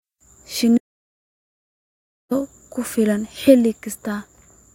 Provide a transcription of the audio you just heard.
Shinnidu ku filan xilli kasta.